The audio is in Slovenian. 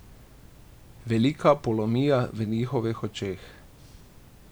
Velika polomija v njihovih očeh.